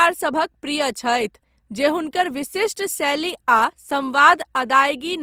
कलाकारसभक प्रिय छथि, जे हुनकर विशिष्ट शैली आ सम्वाद अदायगी